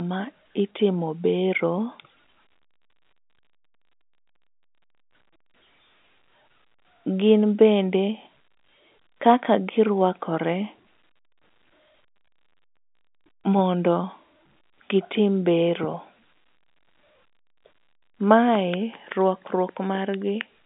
itimo bero, gin bende kaka girwakore mondo gitim bero. Mae rwakruok margi